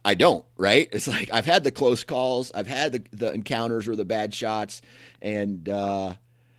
i don't right it's like i've had the close calls i've had the, the encounters or the bad shots and uh,